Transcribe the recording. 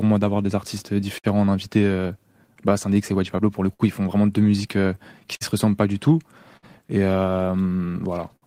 moi d'avoir des artistes différents en invité. bah, Syndex et Wadji Pablo, pour le coup, ils font vraiment deux musiques qui se ressemblent pas du tout. Et voilà.